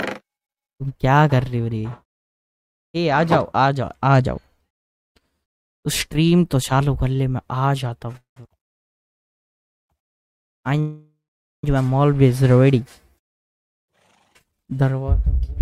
तुम क्या कर रहे हो रे ए आ जाओ आ जाओ आ जाओ तो स्ट्रीम तो चालू कर ले मैं आ जाता हूँ I I am always ready दरवाजा